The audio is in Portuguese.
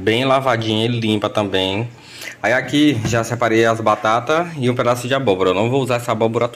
bem lavadinha e limpa também, Aí aqui já separei as batatas e um pedaço de abóbora. Eu não vou usar essa abóbora